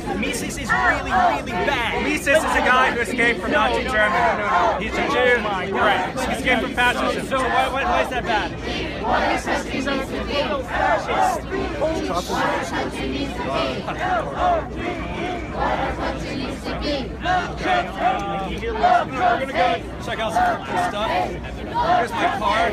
Mises is really, really bad. Mises is a guy who escaped from Nazi Germany. He's a Jew. Right. He escaped from fascism. So why, why, why is that bad? moje przeciwnicy win, moje przeciwnicy win, moje przeciwnicy win. We're gonna go check out some stuff. Here's my car.